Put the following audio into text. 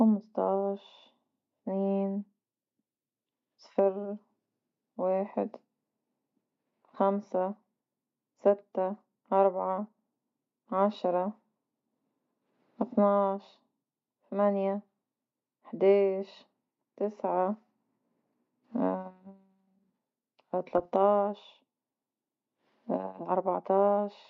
خمسة عشر، اثنين، صفر، واحد، خمسة، ستة، اربعة، عشرة، اثنى عشر، ثمانية، احدا عشر، تسعة، ثلاثة عشر اربعة عشر.